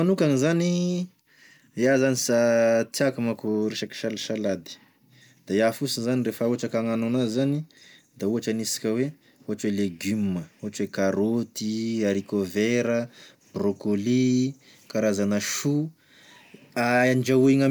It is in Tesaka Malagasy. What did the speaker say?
manokagny zany, ià zany sa tiàko manko resaky salisalady, da ià fosiny zany refa ohatry ka agnano anazy zany, da ohatry aniasika oe ohatry oe legioma ohatry oe: karôty, harikô vèra, brokôly, karazana chou, andrahogny